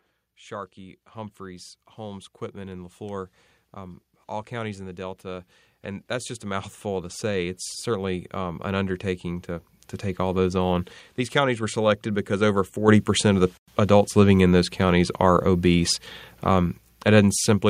Sharkey, Humphreys, Holmes, Quitman, and Leflore. Um, all counties in the Delta, and that's just a mouthful to say. It's certainly um, an undertaking to to take all those on. These counties were selected because over 40% of the adults living in those counties are obese. Um, it doesn't simply